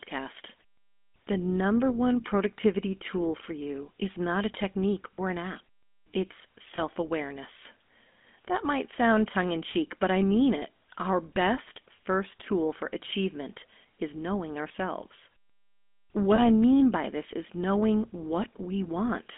podcast. The number one productivity tool for you is not a technique or an app, it's self awareness. That might sound tongue in cheek, but I mean it. Our best first tool for achievement is knowing ourselves. What I mean by this is knowing what we want